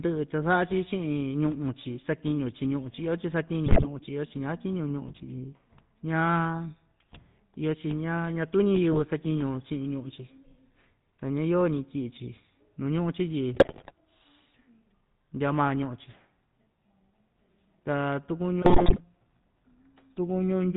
tɨndɨ'ɨ cha‑sa'a‑chi chi'in ñu'u‑chi satyiñu‑chi ñu'u‑chi iyo‑chi satyiñu ñu'u‑chi iyo‑chi ñasatyiñu ñu'u‑chi tyi ña iyo‑chi ña ñatu ñiyɨvɨ satyiñu chi'in ñu'u‑chi ta ñayoo‑ñi tyi'i‑chi nu ñu'u‑chi tyi ndya maa ñu'u‑chi ta tukuñu tukuñu